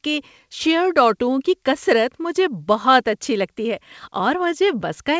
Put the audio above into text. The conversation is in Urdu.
کے شیرڈ آٹوؤں کی کثرت مجھے بہت اچھی لگتی ہے اور مجھے بس کا